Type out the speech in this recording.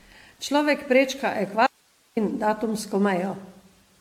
Človek prečka ekvator in datumsko mejo.